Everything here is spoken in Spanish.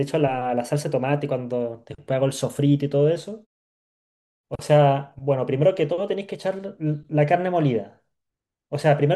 hecho, la, la salsa de tomate, cuando después hago el sofrito y todo eso, o sea, bueno, primero que todo tenéis que echar l- la carne molida. O sea, primero